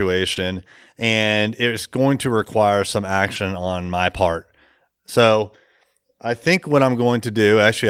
situation, and it's going to require some action on my part. So, I think what I'm going to do, actually,